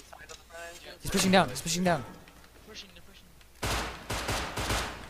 He's pushing down. He's pushing down. Oh